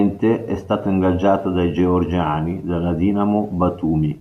è stato ingaggiato dai georgiani della Dinamo Batumi.